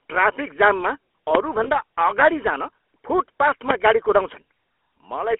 Traffic जाममा अरूभन्दा अगाडि जान फुटपाथमा गाडी कुदाउँछन्। मलाई